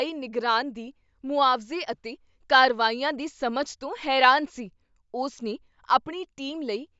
ਨਿਗਰਾਨ ਦੀ ਮੁਆਵਜ਼ੇ ਅਤੇ ਕਾਰਵਾਈਆਂ ਦੀ ਸਮਝ ਤੋਂ ਹੈਰਾਨ ਸੀ। ਉਸ ਨੇ ਆਪਣੀ ਟੀਮ ਲਈ